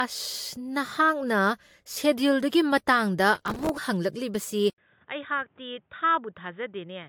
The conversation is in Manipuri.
ꯑꯁ, ꯅꯍꯥꯛꯅ ꯁꯦꯗ꯭ꯌꯨꯜꯗꯨꯒꯤ ꯃꯇꯥꯡꯗ ꯑꯃꯨꯛ ꯍꯪꯂꯛꯂꯤꯕꯁꯤ ꯑꯩꯍꯥꯛꯇꯤ ꯊꯥꯕꯨ ꯊꯥꯖꯗꯦꯅꯦ